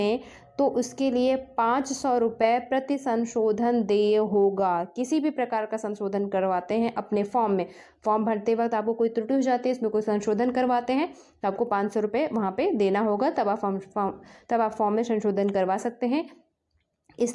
में तो उसके लिए पाँच सौ रुपये प्रति संशोधन देय होगा किसी भी प्रकार का संशोधन करवाते हैं अपने फॉर्म में फॉर्म भरते वक्त आपको कोई त्रुटि हो जाती है इसमें कोई संशोधन करवाते हैं तो आपको पाँच सौ रुपये वहाँ पर देना होगा तब आप फॉर्म तब आप फॉर्म में संशोधन करवा सकते हैं इसलिए